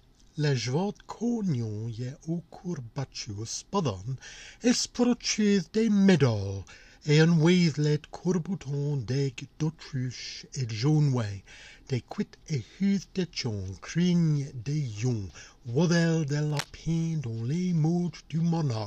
et cognon au och spadon, spadon des médailles et un let Corbuton de d'Autruche et Jaunway, des quit et huth de chon crigne de Yon, wadel de la pin dans les modes du monarque,